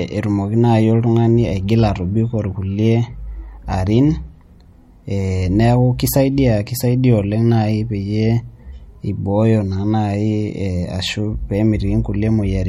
etumoki nai oltung'ani agila atobiko irkulie arin, neeku kisaidia oleng nai peyie ibooyo naa nai ashu pemitiki inkulie moyiaritin,